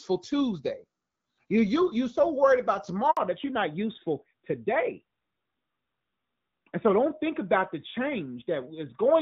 Tuesday you you you're so worried about tomorrow that you're not useful today and so don't think about the change that is going